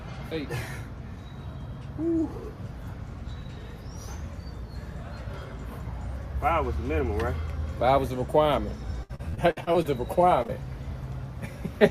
eight. Woo. Five was the minimum, right? Five was the requirement. That, that was the requirement.